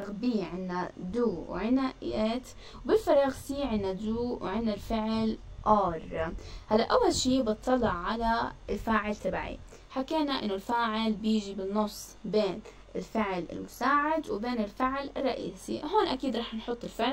بي عنا do وعنا eat وبالفراغ سي عنا do وعنا الفعل are هلا اول شي بطلع على الفاعل تبعي حكينا انه الفاعل بيجي بالنص بين الفعل المساعد وبين الفعل الرئيسي هون أكيد رح نحط الفعل